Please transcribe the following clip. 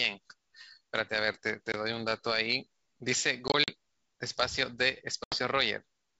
bien. Espérate, a ver, te, te doy un dato ahí. Dice gol, espacio de, espacio Roger.